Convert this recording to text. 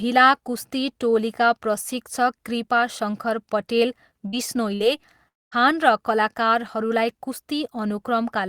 महिला कुस्ती टोलीका प्रशिक्षक कृपा शङ्कर पटेल बिस्नोईले खान र कलाकारहरूलाई कुस्ती अनुक्रमका